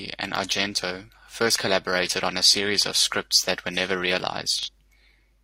and Argento first collaborated on a series of scripts that were never realized.